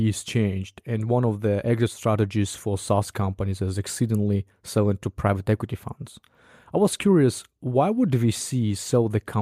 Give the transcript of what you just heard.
has changed, and one of the exit strategies for SaaS companies is exceedingly selling to private equity funds. I was curious, why would VCs sell the